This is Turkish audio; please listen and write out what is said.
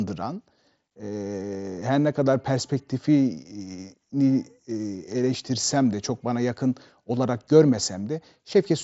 barındıran, e, her ne kadar perspektifini e, eleştirsem de, çok bana yakın olarak görmesem de, Şevket